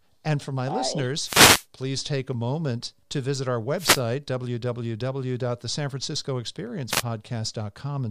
And for my Bye. listeners, please take a moment to visit our website, www.thesanfranciscoexperiencepodcast.com, and